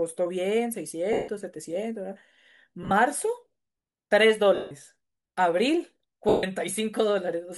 agosto bien, 600 700 ¿verdad? Marzo, 3 dólares. Abril, 45 dólares. O